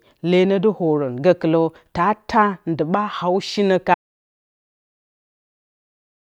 le no ɗu oron gokulo ta taa nduma haw shino